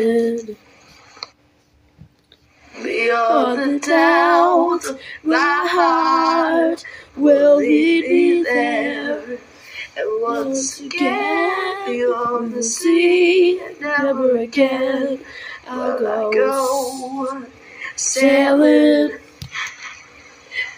Beyond the doubt, my heart will lead me there. And once again, you on the sea, never again I'll go, go sailing